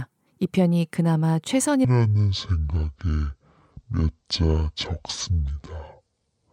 이 편이 그나마 최선이라는 생각에 몇 자 적습니다.